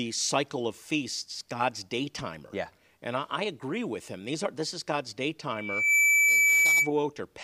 the cycle of feasts God's daytimer. Yeah. And I, I, agree with him. These are this is God's daytimer, and Shavuot or